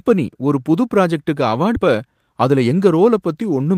company ஒரு புது பிராஜக்டுக்கு அவார்ட் அதுல எங்க ரோல பத்தி ஒன்னுமே